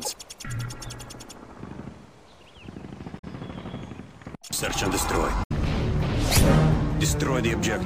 Search and destroy. Destroy the objective.